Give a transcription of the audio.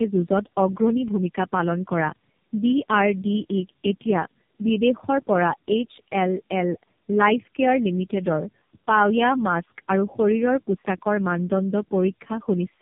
যুঁজত অগ্ৰণী ভূমিকা পালন কৰা ডিআৰডিইক এতিয়া বিদেশৰ পৰা এইচ এল এল লাইফকেয়াৰ লিমিটেডৰ পাওয়া মাস্ক আৰু শৰীৰৰ পোচাকৰ মানদণ্ড পৰীক্ষা সুনিশ্চিত